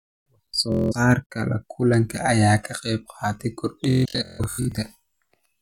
Wax soo saarka kalluunka ayaa ka qayb qaata kordhinta dhoofinta.